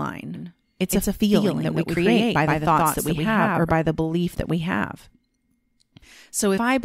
line. It's a feeling that we create by the thoughts that we have or by the belief that we have. So if I